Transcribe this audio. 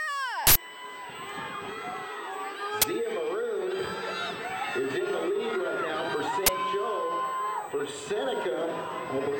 Zia Maroon is in the lead right now for St. Joe. For Seneca, I